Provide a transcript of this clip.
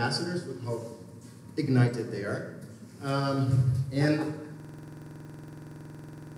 ambassadors, with how ignited they are. Um, and who